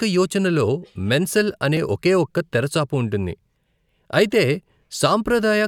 యోచనలో మెన్సెల్ అనే ఒకే ఒక్క తెరచాప ఉంటుంది, అయితే, సాంప్రదాయ